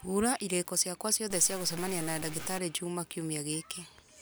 hura irĩko ciakwa ciothe cia gũcemania na ndagĩtarĩ juma kiumia gĩkĩ